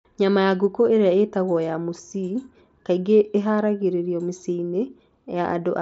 Nyama ya ngũkũ ĩrĩa ĩĩtagwo "ya mũciĩ" kaingĩ ĩharagĩrio mĩciĩ-inĩ ya andũ